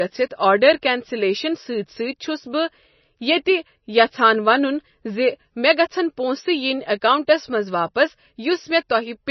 گٔژھِتھ order cancellation سۭتۍ سۭتۍ چھس بہٕ یتہِ یژھان ونُن زِ مےٚ گژھن پۄنٛسہٕ یِنۍ اکاونٹس منٛز واپس یُس مےٚ تۄہہِ پے